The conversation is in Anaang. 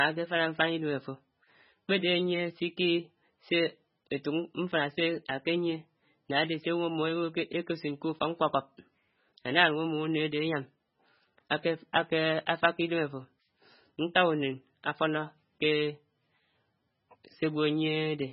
ákè áfànà mfànà Idèm àfò, kpédè ánìè síkí sé étòk mfànà sè ákè niè, yàk àdé sē èbò kè umum ákè sin kè ufók mkpòkòp, áná ánuk ámum unèn ádè áyám ákè fáká Idèm àfò, ntàk unèn áfònò kẹ̀. Sè ágwò ámè ádédé.